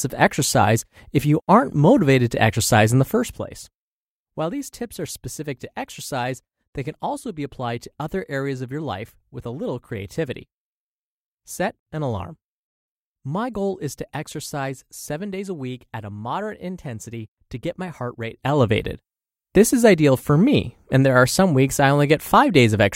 of exercise if you aren't motivated to exercise in the first place. While these tips are specific to exercise, they can also be applied to other areas of your life with a little creativity. Set an alarm. My goal is to exercise seven days a week at a moderate intensity to get my heart rate elevated. This is ideal for me, and there are some weeks I only get five days of